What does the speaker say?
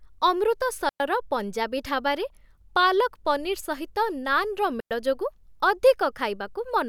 ଅମୃତସରର ପଞ୍ଜାବୀ ଢାବାରେ ପାଲକ୍ ପନିର୍ ସହିତ ନାନ୍‌ର ମେଳ ଯୋଗୁଁ ଅଧିକ ଖାଇବାକୁ